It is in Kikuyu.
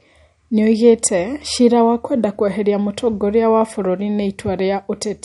Nĩoigĩte "Ciira wa kwenda kweheria mũtongoria wa bũrũri nĩ itua rĩa ũteti"